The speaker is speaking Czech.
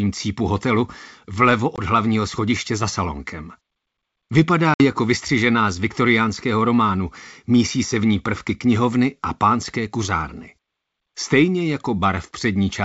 cípu hotelu, vlevo od hlavního schodiště za salonkem. Vypadá jako vystřižená z viktoriánského románu, mísí se v ní prvky knihovny a pánské kuřárny. Stejně jako bar v přední